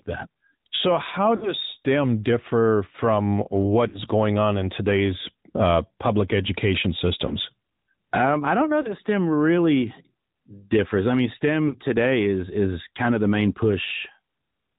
that. So, how does STEM differ from what going on in today's uh, public education systems? Um, I don't know STEM really differs. I mean, STEM today is is kind of the main push,